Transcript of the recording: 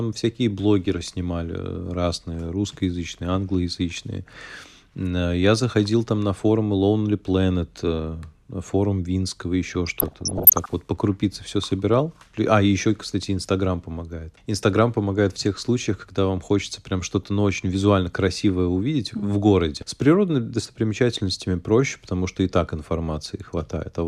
там всякие блогеры снимали э, разные, русскоязычные, англоязычные. Э, я заходил там на форумы Lonely Planet, форум Винского, еще что-то. Ну, вот так вот по крупице все собирал. А, еще, кстати, Инстаграм помогает. Инстаграм помогает в тех случаях, когда вам хочется прям что-то, ну, очень визуально красивое увидеть mm-hmm. в городе. С природными достопримечательностями проще, потому что и так информации хватает. А